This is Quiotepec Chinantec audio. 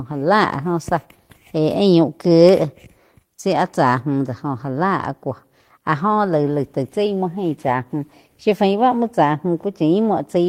já la óh zah éh aiu kíeh tsi áh tsá múh dóh go já la cúo áh jóh laig, laig taig tzai múo ain tsá múh si fain bá muo tsá múh chim muo tsaí